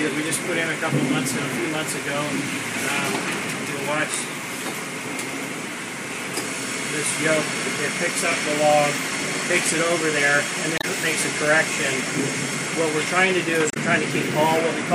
that we just put in a couple months, a few months ago. Um, you'll watch this yoke. It picks up the log, takes it over there, and makes a correction. What we're trying to do is we're trying to keep all what we call